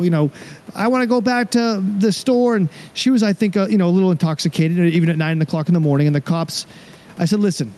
you know, I want to go back to the store." And she was, I think, uh, you know, a little intoxicated, uh, even at nine o'clock in the morning. And the cops, I said, "Listen,